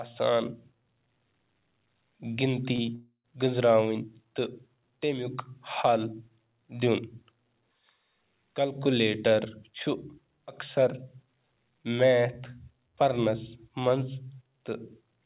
ہنٛز گنتی کرُن تہٕ اکثر چُھ ریاضیاتی سوالاتن حل